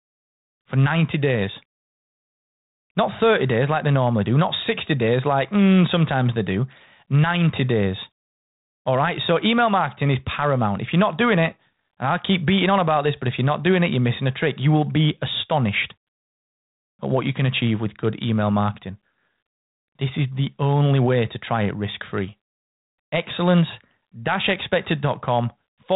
for 90 days. Not 30 days like they normally do, not 60 days like mm, sometimes they do, 90 days. All right. So email marketing is paramount. If you're not doing it, and I keep beating on about this, but if you're not doing it, you're missing a trick. You will be astonished at what you can achieve with good email marketing. This is the only way to try it risk free. Excellence expected.com forward